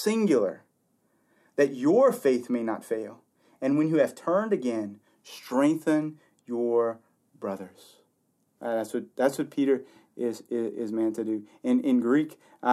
singular, that your faith may not fail. And when you have turned again, strengthen your brothers. Uh, that's, what, that's what Peter is, is, is, meant to do. In, in Greek, uh,